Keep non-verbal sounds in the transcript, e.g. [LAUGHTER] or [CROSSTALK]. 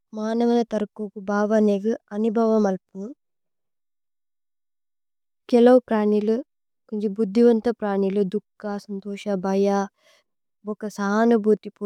മനവേന ഥര്കോകു ഭവനേഗു। അനിഭവമ് അല്പുനു കേലൌ। [HESITATION] പ്രനിലു കുന്ജി ബുദ്ധിവന്ത പ്രനിലു। [HESITATION] ദുക്ഖ, സന്ദുṣഅ ഭയ। ബോക സനുഭുതി പുര